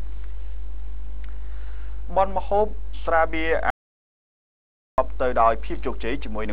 បនមហូបស្រាបៀ ប់ទៅដោយភាពជោគជ័យជាមួយនឹ